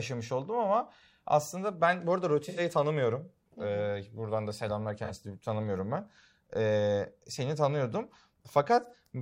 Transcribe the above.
kaşımış oldum ama aslında ben bu arada Rotinda'yı tanımıyorum. Ee, buradan da selamlar kendisini tanımıyorum ben. Ee, seni tanıyordum. Fakat